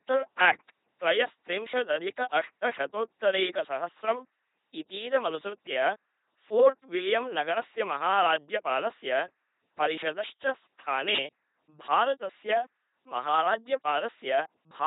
act त्रयस्त्रिंशदधिकअष्टशतोत्तरैकसहस्रम् इतीदमनुसृत्य fort William नगरस्य महाराज्यपालस्य, परिषदश्च स्थाने भारतस्य महाराज्यपालस्य